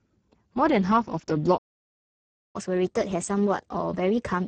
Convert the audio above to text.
more than half of the blogs were rated as somewhat or very calm